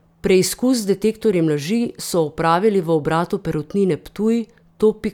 Preizkus z detektorjem laži so opravili v obratu Perutnine Ptuj Topiko